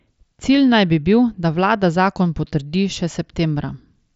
Cilj naj bi bil, da vlada zakon potrdi še septembra.